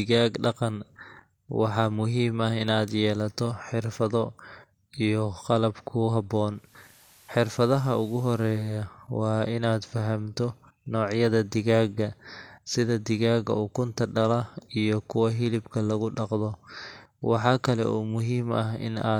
digaag-dhaqan, waxaa muhiim ah inaad yeelato xirfado iyo qalab ku habboon. Xirfadaha ugu horreeya waa inaad fahamto noocyada digaagga, sida digaagga ukunta dhala iyo kuwa hilibka lagu dhaqdo. Waxa kale oo muhiim ah in